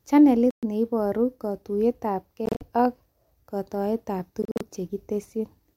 Channelit neiboru katuyetabkee ak kotoetab tuguk chekitesyi